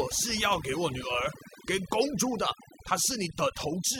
是要给我女儿，给公主的。她是你的同志